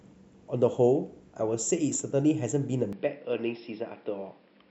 on the whole I would say it certainly hasn't been a bad earnings season at all